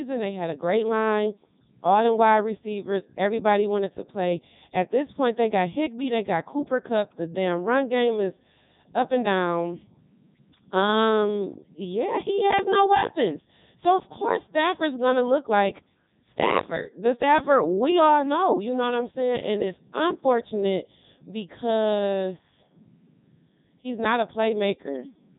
season they had a great line all them wide receivers. Everybody wanted to play. At this point, they got Higbee, they got Cooper Kupp. The damn run game is up and down. Um, yeah, he has no weapons. So of course Stafford's gonna look like Stafford. The Stafford we all know. You know what I'm saying? And it's unfortunate because he's not a playmaker.